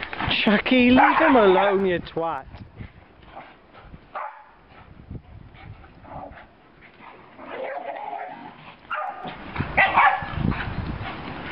Chucky, leave him alone, you twat.